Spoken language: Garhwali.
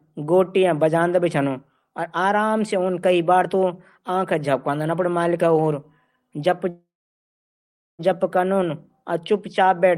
गोटियाँ भी बजादन छन। कई बार त अपडू मालिक तरफ प्यार से आंखी